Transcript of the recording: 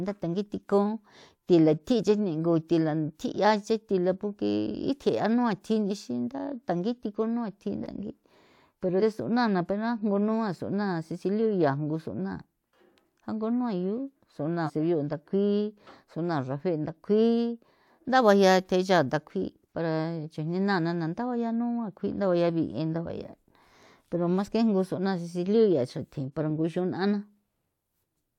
tanda thikon thila thji yeen nee ngu thi la thjiasi thila poque ithia nua thji ixinga thangithi pero resunuana pero aju gunuasu na ceciliu' ya ngusuna jangono aiu sunao siyo ndakui sunarafe nda kjui ndaba ya the xanda kjui para eche nena nthaba yanu a kjui ndaba ya bi'e ndaba ya pero masken gusuna ceciliu' ya xruthi para nguxu n'a na.